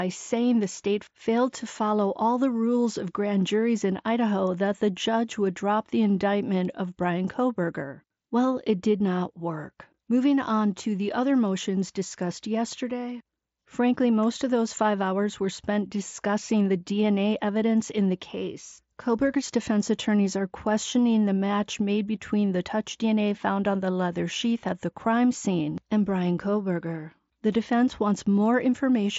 saying the state failed to follow all the rules of grand juries in Idaho that the judge would drop the indictment of Bryan Kohberger. Well, it did not work. Moving on to the other motions discussed yesterday, Frankly, most of those five hours were spent discussing the DNA evidence in the case. Kohberger's defense attorneys are questioning the match made between the touch DNA found on the leather sheath at the crime scene and Bryan Kohberger. The defense wants more information